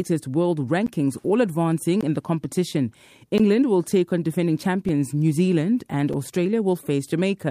latest world rankings all advancing in the competition. England will take on defending champions New Zealand, and Australia will face Jamaica.